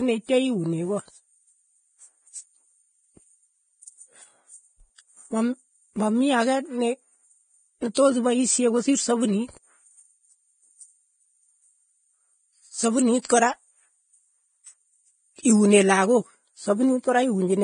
sinetya iune koot, mam- mamii ake ne- netoos ipaishe kosiir sapunit, sapunit kora iune lakok, sapunit kora iunchine